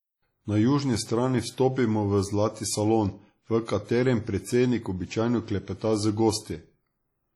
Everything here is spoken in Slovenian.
Na južni strani vstopimo v zlati salon, v katerem predsednik običajno klepeta z gosti.